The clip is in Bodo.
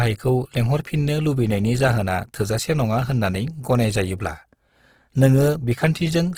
लेंहरफिननो लुबैनायनि जाहोना थोजासे नङा होननानै गनायजायोब्ला, नोङो बिखान्थिजों